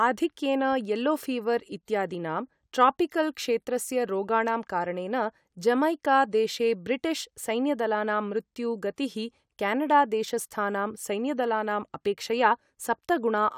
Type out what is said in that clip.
आधिक्येन yellow fever इत्यादीनां tropical क्षेत्रस्य रोगाणां कारणेन, जमैका देशे ब्रिटिश् सैन्यदलानां मृत्यु गतिः क्यानडा देशस्थानां सैन्यदलानाम् अपेक्षया सप्तगुणा